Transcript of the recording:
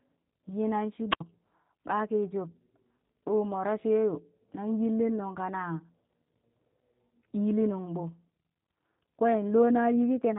yina shiɓo ɓaa ki juub ɓoo moree she yoo na yili nuŋ kana illi nuŋ ɓo kwen loo na yiki kina